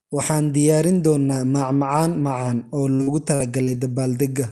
Waxaan diyaarin doonaa macmacaan macaan oo loogu talagalay dabaaldega.